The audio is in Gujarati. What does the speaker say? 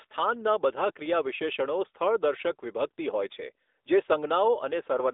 સ્થાનના બધા ક્રિયાવિશેષણો સ્થળદર્શક વિભક્તિ હોય છે, જે સંજ્ઞાઓ અને